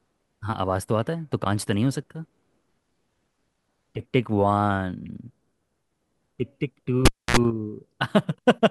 हाँ आवाज तो आता है तो कांच तो नहीं हो सकता tick tick one tick tick to